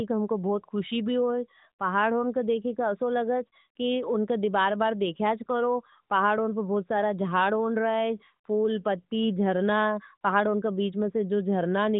का हमको बहुत खुशी भी होगा। पहाड उनका देखी का असो लगाज। कि उनका बार-बार देखयाज करो। पहाड उनका बहुत सारा ज्जाड होन रहा है। पहाड उनका बीच में जो जर्ना